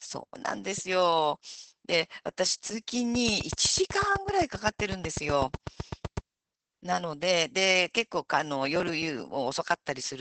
そうなんですよ。で、私通勤に1時間ぐらいかかってるんですよ。なので、で、結構あの夜夕も遅かったりす